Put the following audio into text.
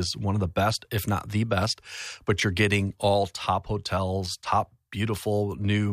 is one of the best, if not the best but you're getting all top hotels, top beautiful new